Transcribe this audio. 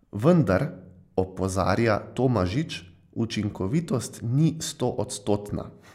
Vendar, opozarja Tomažič, učinkovitost ni stoodstotna.